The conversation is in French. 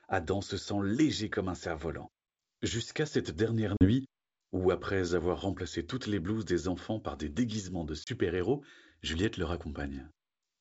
Adam se sent léger comme un cerf-volant. Jusqu'à cette dernière nuit où après avoir remplacé toutes les blouses des enfants par des déguisements de super-héros, Juliette leur accompagne.